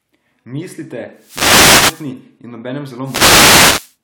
Mislite, da ste pametni in obenem zelo močni?